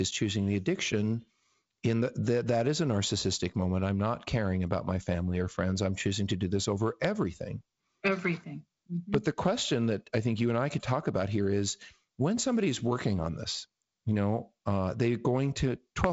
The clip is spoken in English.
is choosing the addiction, in the, that is a narcissistic moment. I'm not caring about my family or friends. I'm choosing to do this over everything. Everything. Mm-hmm. But the question that I think you and I could talk about here is when somebody's working on this, you know, uh, they're going to 12